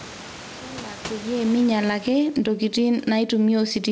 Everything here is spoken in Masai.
e solar peyie minyal ake ntokitin naitumia ositima